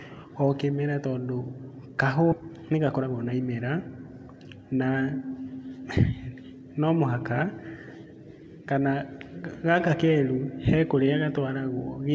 o kĩmera, tondũ kahũa nĩ gakoragwo na imera, na no mũhaka, kana gaka keru he kũrĩa gatwaragwo